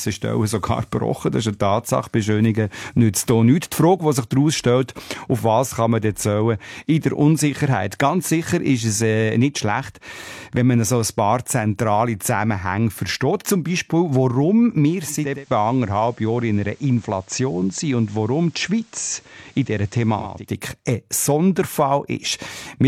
Stellen sogar gebrochen. Das ist eine Tatsache. Bei Schönigen nützt da nichts. Die Frage, die sich daraus stellt, auf was kann man dort zählen in der Unsicherheit. Ganz sicher ist es äh, nicht schlecht, wenn man so ein paar zentrale Zusammenhänge versteht. Zum Beispiel, warum wir seit etwa anderthalb Jahren in einer Inflation sind und warum die Schweiz in dieser Thematik ein Sonderfall ist. Wir